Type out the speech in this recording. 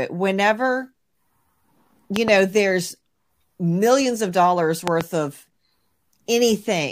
it, whenever you know there's millions of dollars worth of anything